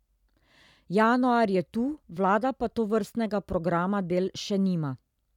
Januar je tu, vlada pa tovrstnega programa del še nima.